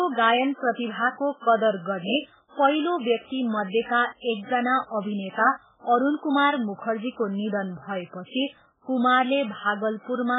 गायन प्रतिभाको कदर गर्ने पहिलो व्यक्तिमध्येका एकजना अभिनेता अरुनकुमार मुखर्जीको निधन भएपछि कुमारले भागलपुरमा